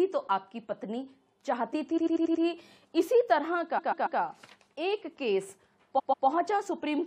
तो आपकी पत्नी चाहती थी इसी तरह का एक केस पहुंचा सुप्रीम